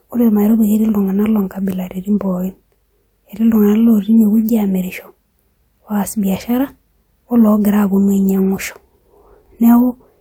etii iloogira apuonu aas biashara ologira apuonu ainyiang'isho neeku